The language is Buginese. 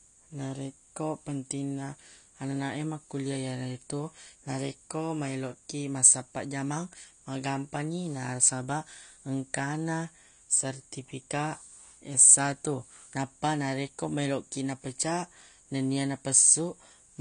Narekko pentinna ananaqe makkulia e yanaritu narekko maeloq kiq massappaq jamang magampangngi nasabaq engkana sertifikaq s satu nappa narekko meloq kiq napecaq nennia napessu